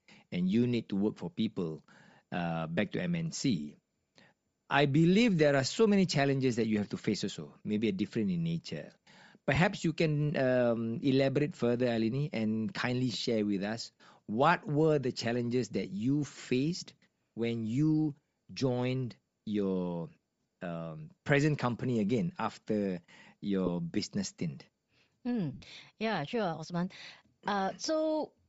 and you need to work for people uh, back to MNC, I believe there are so many challenges that you have to face also, maybe are different in nature. Perhaps you can um, elaborate further, Ilini, and kindly share with us what were the challenges that you faced when you joined your um, present company again after your business stint? Mm, yeah, sure, Osman. Uh, so